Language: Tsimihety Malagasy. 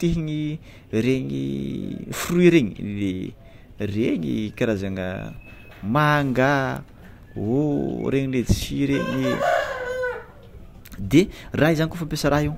fagnapotehiny regny fruit regny, regny karazagna manga, regny letsia regny, de raha zany kôfa ampiasa raha io,